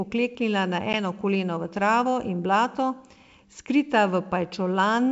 pokleknila na eno koleno v travo in blato, skrita v pajčolan